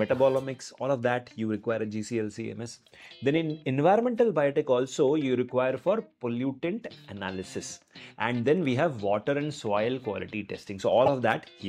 metabolomics, all of that you require a GC LC MS. Then in environmental biotech also you require for pollutant analysis. And then we have water and soil quality testing. So all of that you